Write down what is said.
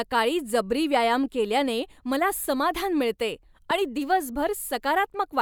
सकाळी जबरी व्यायाम केल्याने मला समाधान मिळते आणि दिवसभर सकारात्मक